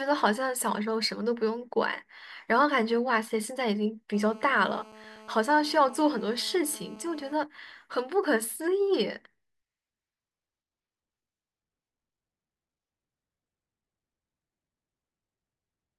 得好像小时候什么都不用管，然后感觉哇塞，现在已经比较大了，好像需要做很多事情，就觉得很不可思议。